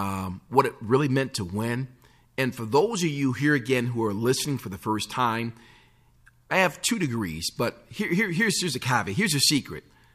um, what it really meant to win. And for those of you here again who are listening for the first time, I have two degrees, but here, here here's here's a caveat. Here's a secret.